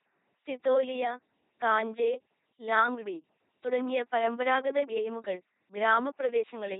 സിതോലിയ, കാഞ്ചെ, ലാംഗ്ഡി തുടങ്ങിയ പരമ്പരാഗത ഗെയിമുകൾ ഗ്രാമപ്രദേശങ്ങളിൽ